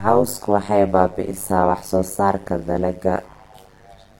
Cawsku waxay baabi'isaa wax soo saarka dalagga.